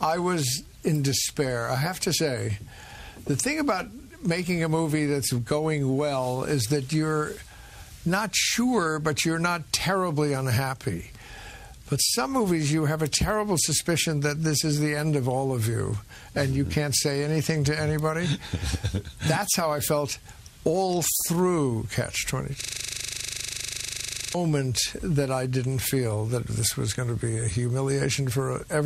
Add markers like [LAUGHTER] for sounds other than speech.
I was in despair. I have to say, the thing about making a movie that's going well is that you're not sure, but you're not terribly unhappy. But some movies, you have a terrible suspicion that this is the end of all of you, and you mm-hmm. can't say anything to anybody. [LAUGHS] That's how I felt all through Catch 22. moment that I didn't feel that this was going to be a humiliation for